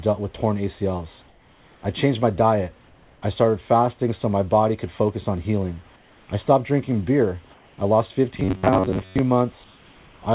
dealt with torn ACLs. I changed my diet. I started fasting so my body could focus on healing. I stopped drinking beer. I lost 15 pounds in a few months. I